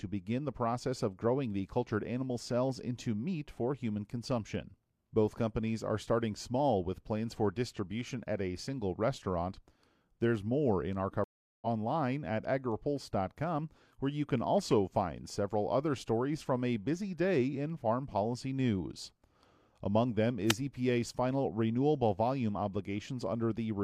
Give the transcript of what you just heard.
to begin the process of growing the cultured animal cells into meat for human consumption. Both companies are starting small with plans for distribution at a single restaurant. There's more in our coverage online at agripulse.com, where you can also find several other stories from a busy day in farm policy news. Among them is EPA's final renewable volume obligations under the